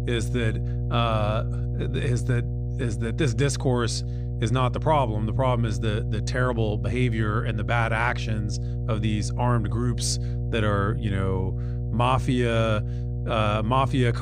is that uh, is that is that this discourse is not the problem. The problem is the the terrible behavior and the bad actions of these armed groups that are, you know, mafia uh, mafia